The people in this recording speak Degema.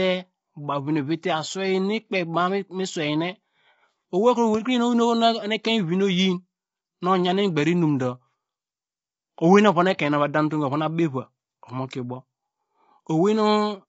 ubavi nu oviti, aswei nu ikpe ma mu iswei ne owei omo umu ekein vivi nu oyin nu oyan imi gber inum du, owei nu ovon ekein na oya dan nutum ovon abeva ovon mokie abo mu,